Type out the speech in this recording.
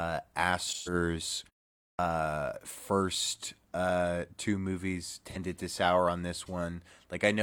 Aster's uh, first uh, two movies tended to sour on this one. Like, I